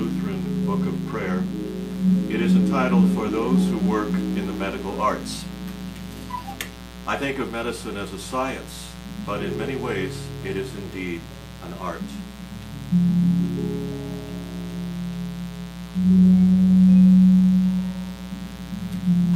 Lutheran Book of Prayer. It is entitled For Those Who Work in the Medical Arts. I think of medicine as a science, but in many ways it is indeed an art.